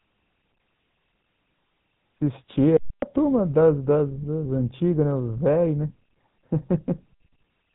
Assistir, turma das, das, das antigas, né? Os velhos, né?